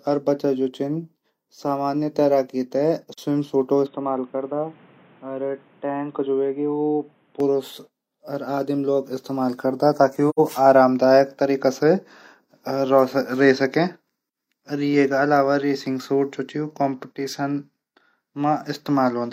और बचा जू छन सामान्य तैराकी मा स्वीम सूटक इस्तेमाल करदा। टैक जू हवेग्या ऊ पुरूष आदमी लोग इस्तेमाल करदा। ताकी आरम आरामदायक तरीके से रै साके। ये अलावा रेसिंग सूट कॉम्पिटिशन मा इस्तेमाल हो।